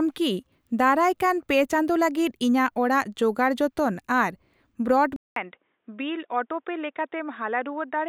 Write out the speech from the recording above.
ᱠᱤ ᱫᱟᱨᱟᱭᱠᱟᱱ ᱯᱮ ᱪᱟᱸᱫᱳ ᱞᱟᱹᱜᱤᱫ ᱤᱧᱟᱜ ᱚᱲᱟᱜ ᱡᱳᱜᱟᱲᱡᱚᱛᱚᱱ ᱟᱨ ᱵᱨᱚᱰᱵᱮᱣᱰ ᱵᱤᱞ ᱚᱴᱳᱯᱮ ᱞᱮᱠᱟᱛᱮᱢ ᱦᱟᱞᱟ ᱨᱩᱣᱟᱹᱲ